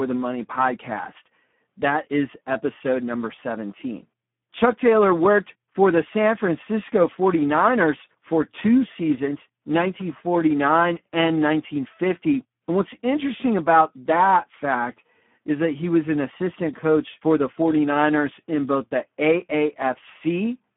the Money podcast. That is episode number 17. Chuck Taylor worked for the San Francisco 49ers for two seasons, 1949 and 1950. And what's interesting about that fact is that he was an assistant coach for the 49ers in both the AAFC